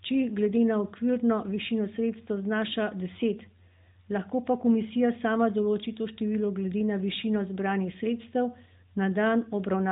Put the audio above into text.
glede na okvirno višino sredstev znaša deset, lahko pa komisija sama določi to število glede na višino zbranih sredstev na dan obravnave